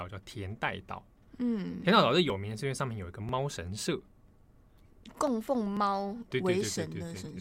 叫田代岛。嗯，田代岛最有名是因为上面有一个猫神社。供奉猫为神的神